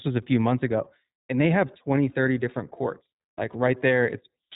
was a few months ago and they have 20 30 different courts like right there it's